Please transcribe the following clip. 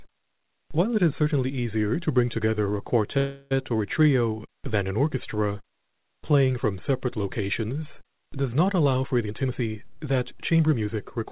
While it is certainly easier to bring together a quartet or a trio than an orchestra, playing from separate locations does not allow for the intimacy that chamber music